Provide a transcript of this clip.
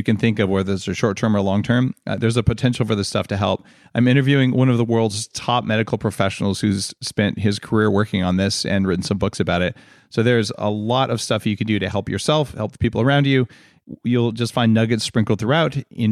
can think of, whether it's a short term or long term. Uh, there's a potential for this stuff to help. I'm interviewing one of the world's top medical professionals who's spent his career working on this and written some books about it. So there's a lot of stuff you can do to help yourself, help the people around you. You'll just find nuggets sprinkled throughout.